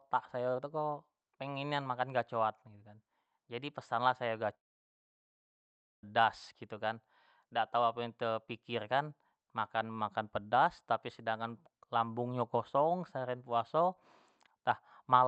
otak sayo ko pengin nian makan gacoan gitu kan, jadi pesan lah sayo gacoan pedas gitu kan, dak tau apo yang tepikir kan makan-makan pedas tapi sedangkan lambung nyo kosong sehariannyo puaso entah malam